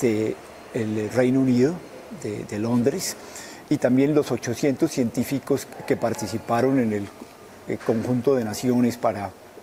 del de Reino Unido, de, Londres, y también los 800 científicos que participaron en el, eh, conjunto de naciones para